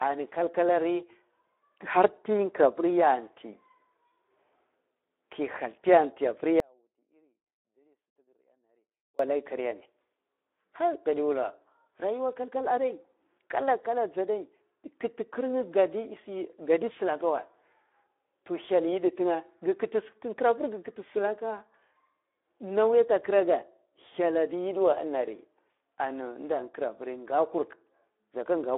Ani kal-kal ah ri har ti ngir apiri y anti ke hyau ti y anti appir ya wallai kaya ne ha gadi wulla we rayuwa kal kal adai kala-kala ja dai kiti gir nye gadi silaka wey toh hyal yitti fi nye ki gi kiti gir nye ati silaka wey toh hyal yiddi tin ye gi kiti, gi kirabir gi kiti silaka nawuyi ata kiraga hyal adi iddi we iniari annu da nr kirabir ngakur, j aka ngakur